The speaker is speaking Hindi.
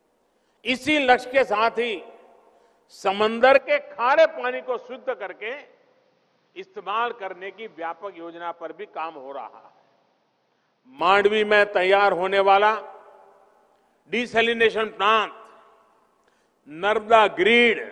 इसी लक्ष्य के साथ ही समंदर के खारे पानी को शुद्ध करके इस्तेमाल करने की व्यापक योजना पर भी काम हो रहा है मांडवी में तैयार होने वाला डिसलिनेशन प्लांट नर्मदा ग्रीड